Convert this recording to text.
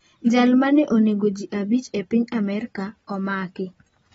Jal ma ne onego ji abich e piny Amerka omaki